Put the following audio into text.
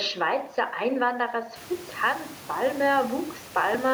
Schweizer Einwanderers Fritz Hans Ballmer wuchs Ballmer